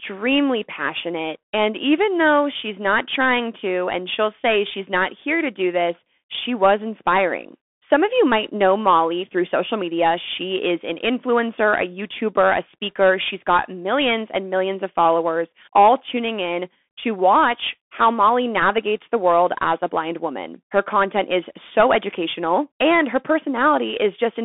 extremely passionate. And even though she's not trying to, and she'll say she's not here to do this, she was inspiring. Some of you might know Molly through social media. She is an influencer, a YouTuber, a speaker. She's got millions and millions of followers, all tuning in to watch how Molly navigates the world as a blind woman. Her content is so educational and her personality is just